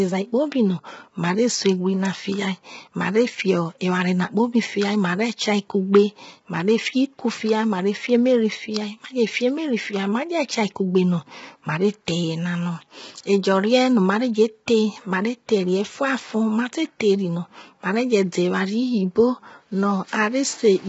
wezei kpoli no ma re su ewri na fiya e mare fio mare fio eware kpobi fia mare kia kugbe mare fi ku fia mare fi emeri fia. aje fi emeri fia ma je kia ka gbe no ma re the eye na no eyo rie no ma re je thi mare the ri efua fo ma te theri no mare je de eware iyibo no a re se